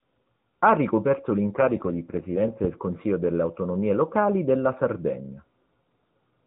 Ha ricoperto l'incarico di Presidente del Consiglio delle Autonomie Locali della Sardegna.